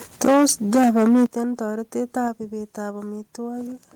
Tos, Java miten toretab ibetab amitwigik